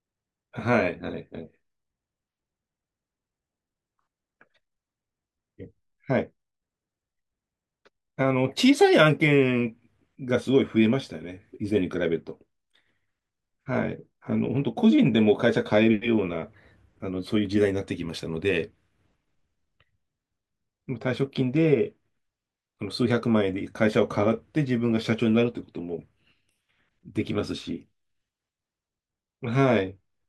はい、はい、はい。はい。あの、小さい案件がすごい増えましたよね。以前に比べると。はい。あの、本当個人でも会社変えるような、あの、そういう時代になってきましたので、退職金で、あの数百万円で会社を買って自分が社長になるということもできますし、はい。